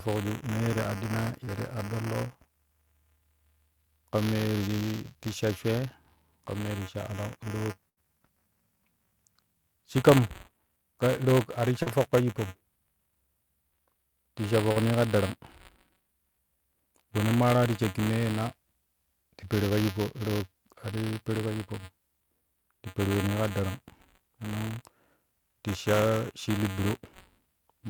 fokju mee ti aɗɗina ya ti aɗɗo lo kan mee ti sha shwee ka me ti sha alau raau ok shi kam raawok a ti sha fok ka yippom ti sha foknii ka darang ɓono maara ti shakki mee na ti peri ka yippo raawok a ti peri ka yippom ti per weeni ka darang sannen ti sha shili biro